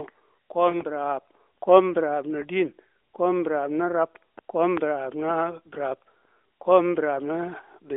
ko̱o̱m birab, ko̱o̱m birab na diin, ko̱o̱m birab na rab, ko̱o̱m birab na- bi- rab, ko̱o̱m birab na-